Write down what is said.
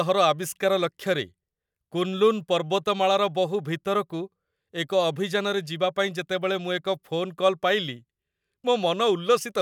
ସହର ଆବିଷ୍କାର ଲକ୍ଷ୍ୟରେ, କୁନ୍‌ଲୁନ୍‌ ପର୍ବତମାଳାର ବହୁ ଭିତରକୁ ଏକ ଅଭିଯାନରେ ଯିବା ପାଇଁ ଯେତେବେଳେ ମୁଁ ଏକ ଫୋନ କଲ୍ ପାଇଲି, ମୋ ମନ ଉଲ୍ଲସିତ